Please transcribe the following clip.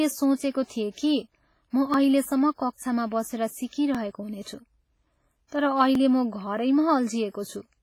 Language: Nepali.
सोचेको थिएँ कि म अहिलेसम्म कक्षामा बसेर सिकिरहेको हुनेछु, तर अहिले म घरैमा अल्झिएको छु